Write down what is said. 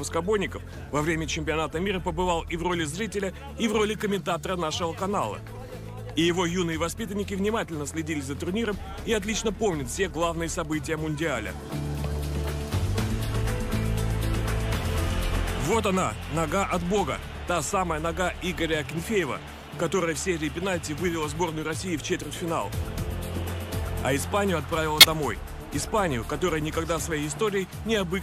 Воскобойников во время чемпионата мира побывал и в роли зрителя, и в роли комментатора нашего канала. И его юные воспитанники внимательно следили за турниром и отлично помнят все главные события Мундиаля. Вот она, нога от Бога, та самая нога Игоря Акинфеева – которая в серии пенальти вывела сборную России в четвертьфинал. А Испанию отправила домой. Испанию, которая никогда в своей истории не обыгрывала